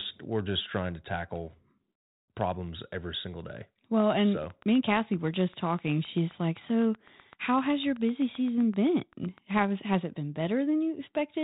just we're just trying to tackle problems every single day. Well, and so. me and Cassie were just talking. She's like, "So, how has your busy season been? Has has it been better than you expected?